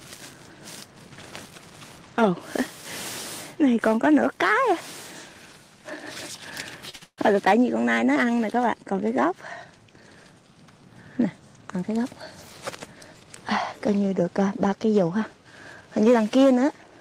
này còn có nửa cái à. Rồi tại vì con nai nó ăn nè các bạn Còn cái gốc Nè còn cái gốc à, Coi như được à, ba uh, cái dù ha Hình như đằng kia nữa